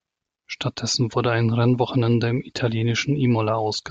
Stattdessen wurde ein Rennwochenende im italienischen Imola ausgetragen